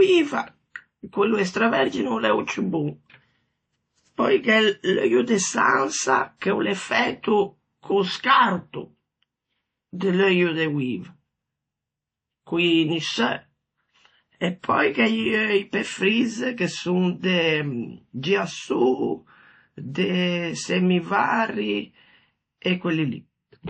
oiva, quello extavergine o l'é o ciù bon, pöi gh'é l'euio de sansa che o l'é faeto co-o scarto de l'euio de oiva, co-i nisseu, e pöi gh'é i euii pe frizze che son de de giasô, de semmi vari e quelli li.